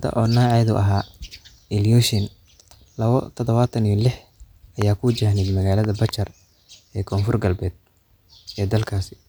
oo nooceedu ahaa Ilyushin lawo-tadhawatan iyo liix ayaa ku wajahneyd magaalada Bachar ee Koonfur Galbeed ee dalkaasi.